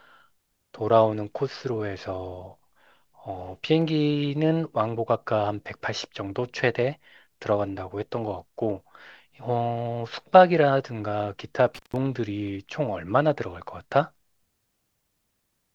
돌아오는 코스로 해서 어, 비행기는 왕복아까 한 180 정도 최대 들어간다고 했던 것 같고, 어, 숙박이라든가 기타 비용들이 총 얼마나 들어갈 것 같아?